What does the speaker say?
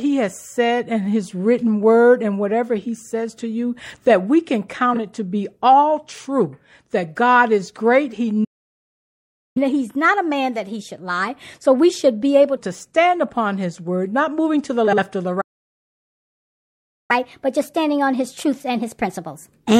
he has said in his written word and whatever he says to you, that we can count it to be all true, that God is great. He, he's not a man that he should lie. So we should be able to stand upon his word, not moving to the left or the right, but just standing on his truths and his principles.